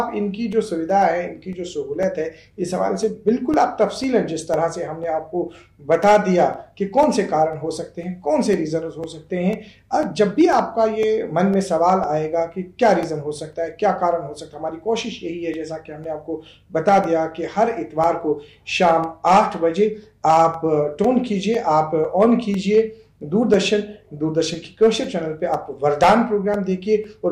इनकी जो सुविधा है इनकी जो सहूलत है इस हवाले से बिल्कुल आप तफसीला जिस तरह से हमने आपको बता दिया कि कौन से कारण हो सकते हैं कौन से रीज़न हो सकते हैं जब भी आपका ये मन में सवाल आएगा कि क्या रीज़न हो सकता है क्या कारण हो सकता है हमारी कोशिश यही है जैसा कि हमने आपको बता दिया कि हर इतवार को शाम आठ बजे आप टोन कीजिए आप ऑन कीजिए दूरदर्शन दूरदर्शन की कमर्शियल चैनल पे आप वरदान प्रोग्राम देखिए और